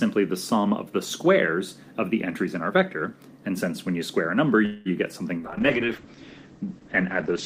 simply the sum of the squares of the entries in our vector. And since when you square a number, you get something non-negative and add those